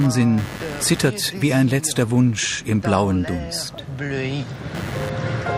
Wahnsinn zittert wie ein letzter Wunsch im blauen Dunst.